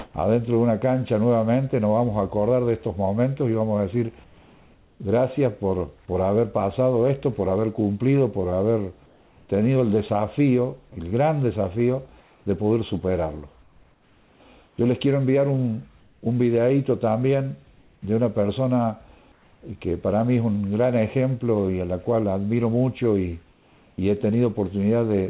adentro de una cancha nuevamente nos vamos a acordar de estos momentos y vamos a decir, Gracias por, por haber pasado esto, por haber cumplido, por haber tenido el desafío, el gran desafío de poder superarlo. Yo les quiero enviar un, un videíto también de una persona que para mí es un gran ejemplo y a la cual admiro mucho y, he tenido oportunidad de,